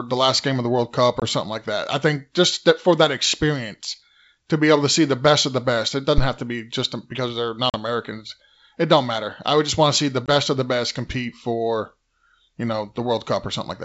the last game of the World Cup or something like that. I think just that for that experience to be able to see the best of the best. It doesn't have to be just because they're non-Americans. It don't matter. I would just want to see the best of the best compete for, you know, the World Cup or something like